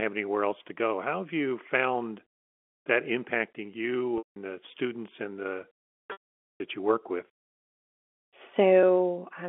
have anywhere else to go. How have you found that impacting you and the students and the that you work with? So,